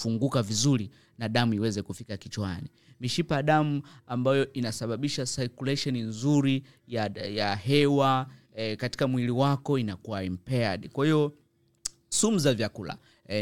kufunguka vizuri na damu iweze kufika kichwani mishipa ya damu ambayo inasababisha circulation nzuri ya, ya hewa e, katika mwili wako inakuwa impaired kwa hiyo sumu za vyakula e,